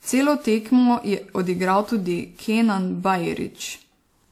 Celo tekmo je odigral tudi Kenan Bajrić.